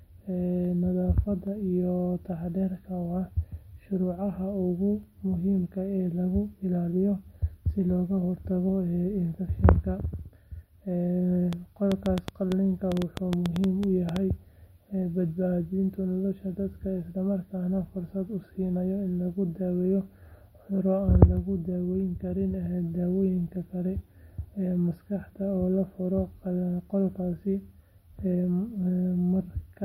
Nadaafadda iyo taxaddarku waa shuruudaha ugu muhiimsan ee lagu ilaaliyo si looga hortago infekshan. Qolka qalliinka wuxuu muhiim u yahay badbaadinta nolosha dadka isla markaana fursad u siinaya in lagu daweeyo cudurro aan lagu daaweyn karin daawooyin keliya. Markasta oo la furo qolkaas waxaa laga dareemayaa heegan caafimaad iyo u diyaar garow buuxa oo lagu badbaadinayo bukaanka.